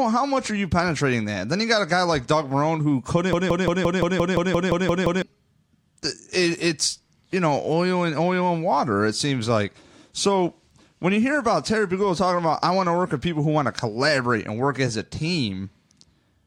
how much are you penetrating that? Then you got a guy like Doug Marrone who couldn't it, it's you know oil and oil and water. It seems like so when you hear about Terry Pegula talking about, I want to work with people who want to collaborate and work as a team,